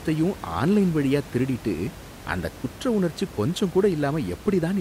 மொத்தத்தையும் ஆன்லைன் வழியா திருடிட்டு, அந்த குற்ற உணர்ச்சி கொஞ்சம் கூட இல்லாம எப்படித்தான்